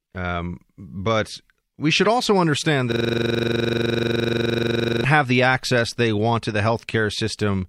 Um, but we should also understand have the access they want to the healthcare system,